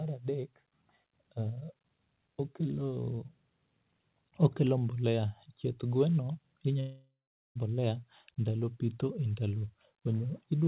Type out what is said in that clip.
adek, okelo, okelo mbolea, chieth gweno inya mbolea ndalo pitho e ndalo,